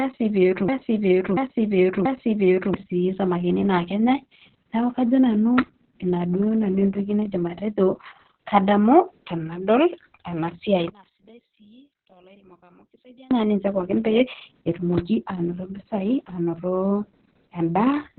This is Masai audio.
sii isamakini naa. Neeku ina duo entoki nanu naaidim atejo kadamu tenadol ena siai naa sidai sii toolairemok amu kisaidi naa ninche pookin pee etumoki anoto mpesai, anoto endaa,